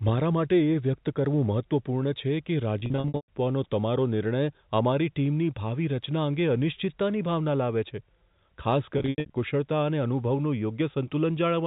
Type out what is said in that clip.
મારા માટે એ વ્યક્ત કરવું મહત્વપૂર્ણ છે કે રાજીનામું આપવાનો તમારો નિર્ણય અમારી ટીમની ભાવિ રચના અંગે અનિશ્ચિતતાની ભાવના લાવે છે, ખાસ કરીને કુશળતા અને અનુભવનું યોગ્ય સંતુલન જાળવવાના